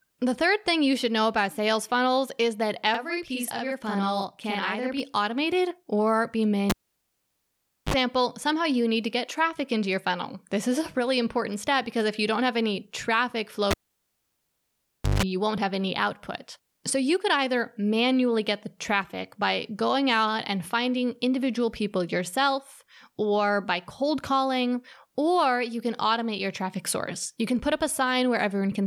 The third thing you should know about sales funnels is that every piece of your funnel can either be automated or be manual. example, somehow you need to get traffic into your funnel. This is a really important step because if you don't have any traffic flowing you won't have any output. So you could either manually get the traffic by going out and finding individual people yourself or by cold calling, or you can automate your traffic source. You can put up a sign where everyone can